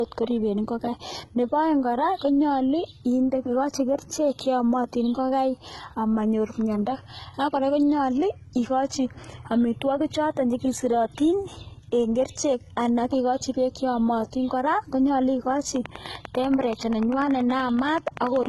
koriben ngokaik. Nebo oeng' kora konyolu ikochi kerichek cheyomotin ngokaik aimonyor myondo ,akonyolu ikochi amitwogik choton chekisirotin en kerichek anan ko kebeek cheyomotin, kora konyolu ikochi temperature nenywanet neyamat anan ko